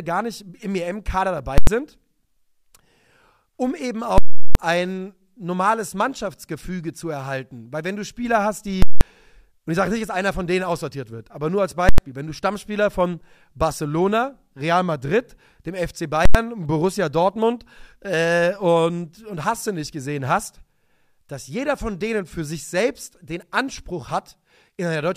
gar nicht im EM-Kader dabei sind, um eben auch ein normales Mannschaftsgefüge zu erhalten. Weil wenn du Spieler hast, die, und ich sage nicht, dass einer von denen aussortiert wird, aber nur als Beispiel, wenn du Stammspieler von Barcelona, Real Madrid, dem FC Bayern, Borussia Dortmund äh, und, und hast du nicht gesehen hast, dass jeder von denen für sich selbst den Anspruch hat, in einer deutschen